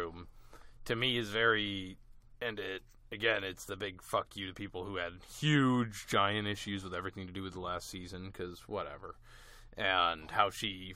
room to me is very and it again it's the big fuck you to people who had huge giant issues with everything to do with the last season because whatever and how she